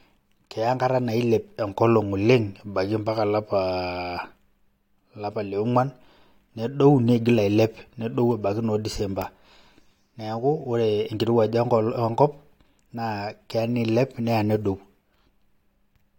keya enkata nailep enkolong' oleng' ebaiki mpaka olapa le ong'uan, nedou nigil ailep nedou ebaiki noo december. Neeku ore enkirowuaj enkop naa keya nilep neya nedou.